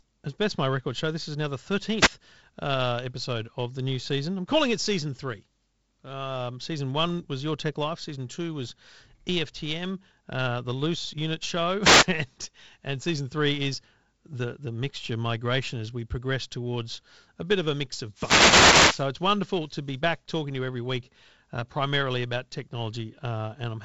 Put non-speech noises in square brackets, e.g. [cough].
as best my record show, this is now the thirteenth uh, episode of the new season. I'm calling it season three. Um, season one was your tech life. Season two was EFTM, uh, the loose unit show, [laughs] and and season three is the the mixture migration as we progress towards a bit of a mix of both. Uh, so it's wonderful to be back talking to you every week uh, primarily about technology, uh, and I'm